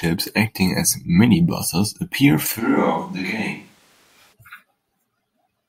ships acting as "mini-bosses" appear throughout the game.